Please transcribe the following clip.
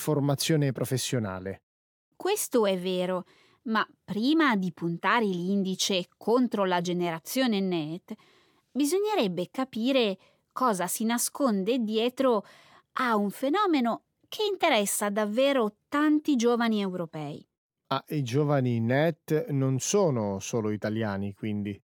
formazione professionale. Questo è vero, ma prima di puntare l'indice contro la generazione net, bisognerebbe capire cosa si nasconde dietro a un fenomeno che interessa davvero tanti giovani europei. Ah, i giovani net non sono solo italiani, quindi.